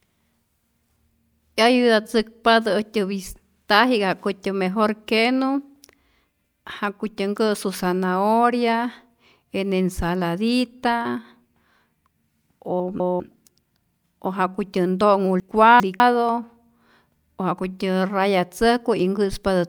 'Yayutatzäkpatä äjtyä vistaji'k ja'kutyä mejor kenu ja'kutyä nkä'su zanahoria en ensaladita o o ja'kutyä nto'nhu licuado o ja'kutyä rayatzäjku y nkä'spatä